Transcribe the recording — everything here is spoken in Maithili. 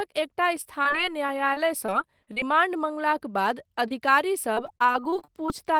एकटा स्थानीय न्यायलयसँ रिमांड मँगलाक बाद अधिकारीसब आगूक पूछताछक